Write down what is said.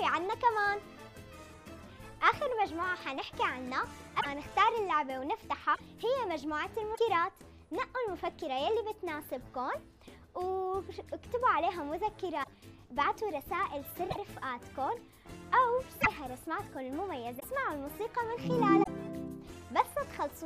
عنا كمان آخر مجموعة حنحكي عنها ما نختار اللعبة ونفتحها هي مجموعة المفكرات نقوا المفكرة يلي بتناسبكن واكتبوا عليها مذكراتكم بعتوا رسائل سرية لرفقاتكم أو رسموا عليها رسماتكم المميزة واسمعوا الموسيقى من خلالها بس تخلصوا